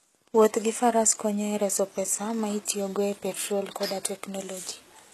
Wuoth gi Faras konyo e reso pesa ma itiyogo e petrol koda teknoloji.